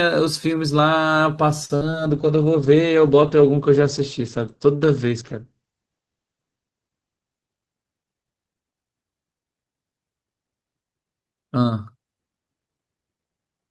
eh, os filmes lá passando. Quando eu vou ver, eu boto algum que eu já assisti, sabe? Toda vez, cara. Ah.